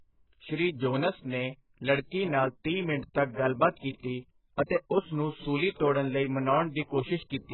ਸ੍ਰੀ Jones ਨੇ ਲੜਕੀ ਨਾਲ ਤੀਹ ਮਿੰਟ ਤੱਕ ਗੱਲਬਾਤ ਕੀਤੀ ਅਤੇ ਉਸ ਨੂੰ ਸੂਲੀ ਤੋੜਨ ਲਈ ਮਨਾਉਣ ਦੀ ਕੋਸ਼ਿਸ਼ ਕੀਤੀ।